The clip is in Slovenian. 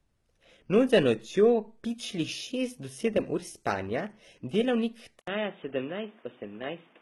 Noč za nočjo pičlih šest do sedem ur spanja, delavnik traja sedemnajst, osemnajst